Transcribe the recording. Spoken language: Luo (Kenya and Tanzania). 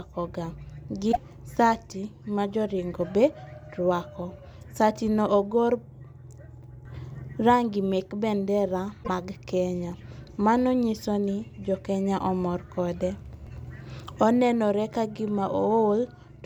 rwakoga, gi sati ma joringo be rwako. Satino ogor rangi mek bendera mag Kenya, mano nyiso ni jo Kenya omor kode. Onenore ka gima ool